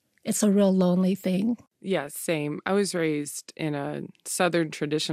It's a real lonely thing. Yeah, same. I was raised in a Southern traditional